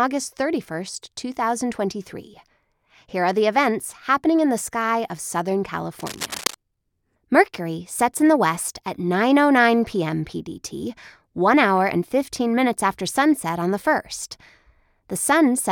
August 31st, 2023. Here are the events happening in the sky of Southern California. Mercury sets in the west at 9:09 p.m. PDT, 1 hour and 15 minutes after sunset on the 1st. The sun